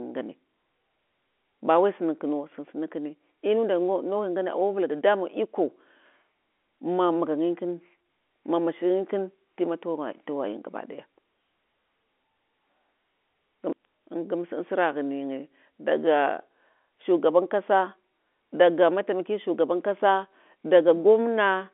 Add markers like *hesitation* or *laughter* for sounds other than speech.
ngane bawai sununkunwa sansuna kune, ununda naghin ngane awavula dadamun iko ma maganyinku, ma mashanyinkin tima jowa towayin gabadaya *hesitation* gamsa an suragh nigye, daga shugaba kasa, daga matamakin shugaban kasa, daga gwamna,